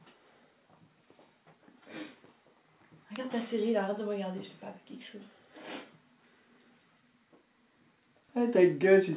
Regarde ta série, là, arrête de regarder, je sais pas, avec quelque chose. Ah, ta gueule, tu te